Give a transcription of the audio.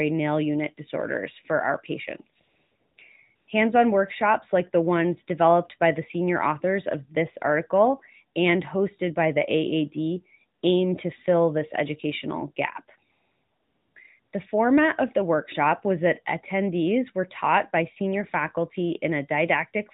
nail unit disorders for our patients. Hands on workshops like the ones developed by the senior authors of this article and hosted by the AAD aim to fill this educational gap. The format of the workshop was that attendees were taught by senior faculty in a didactic